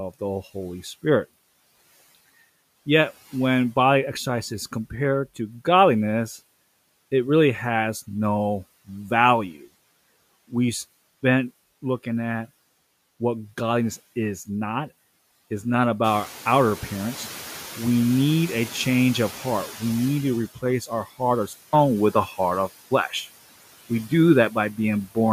of the Holy Spirit. Yet, when body exercise is compared to godliness, it really has no value. We've been looking at what godliness is not, It's not about outer appearance. We need a change of heart. We need to replace our heart of stone with a heart of flesh. We do that by being born